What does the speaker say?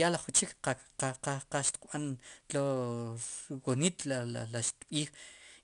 ya li jun chik qa qa qa qaxtiq b'an tlo wonit li xtb'iij